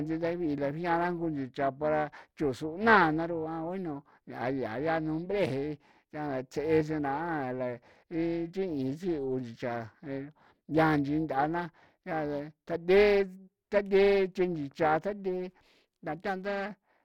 ndeebi la fian kunchi cha ba para chu suuna naru ah bueno yaa yaa dee nombre je' ts'e sena a la ichin sigu ya nchin ntha nda tathe tathe chenchi cha ndatha nda